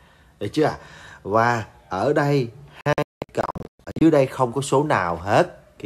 Được chưa? Và ở đây 2 cộng ở dưới đây không có số nào hết thì